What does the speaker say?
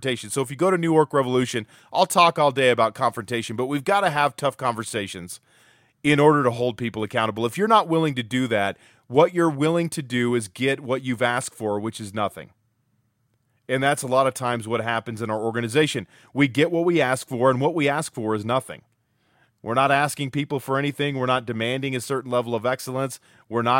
so if you go to New Work Revolution i'll talk all day about confrontation but we've got to have tough conversations in order to hold people accountable if you're not willing to do that what you're willing to do is get what you've asked for which is nothing and that's a lot of times what happens in our organization. We get what we ask for, and what we ask for is nothing. We're not asking people for anything. We're not demanding a certain level of excellence. We're not